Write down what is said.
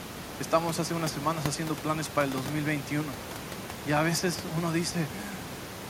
Estamos hace unas semanas haciendo planes para el 2021 y a veces uno dice,